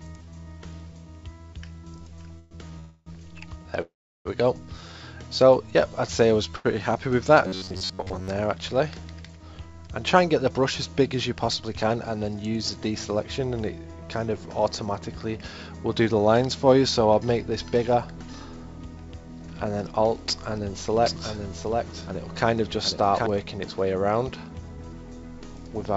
There we go. So, yep, I'd say I was pretty happy with that. I just need to put one there, actually. And try and get the brush as big as you possibly can and then use the deselection and it kind of automatically will do the lines for you. So I'll make this bigger and then Alt and then select and it'll kind of just start working its way around without